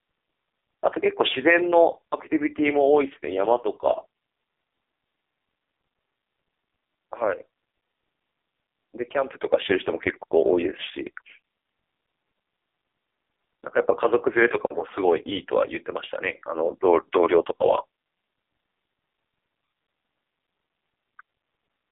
あと結構自然のアクティビティも多いですね。山とか、はい。で、キャンプとかしてる人も結構多いですし、なんかやっぱ家族連れとかもすごいいいとは言ってましたね。あの、同、同僚とかは。